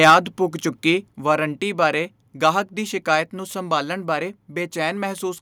ਮਿਆਦ ਪੁੱਗ ਚੁੱਕੀ ਵਾਰੰਟੀ ਬਾਰੇ ਗਾਹਕ ਦੀ ਸ਼ਿਕਾਇਤ ਨੂੰ ਸੰਭਾਲਣ ਬਾਰੇ ਬੇਚੈਨ ਮਹਿਸੂਸ